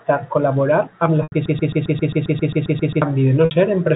col·laborar amb la canvi de ser